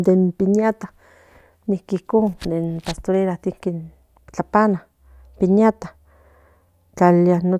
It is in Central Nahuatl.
in piñatabniqui icon pastorela tlapama in piñata tlalilia